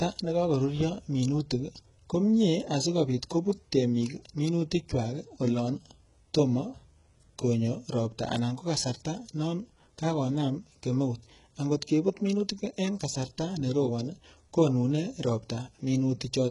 konunyaa minuti chotok